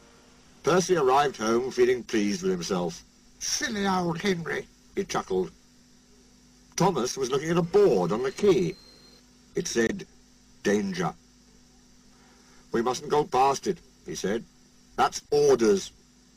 Percy arrived home feeling pleased with himself. Silly old Henry, he chuckled. Thomas was looking at a board on the quay. It said, danger. We mustn't go past it, he said. That's orders.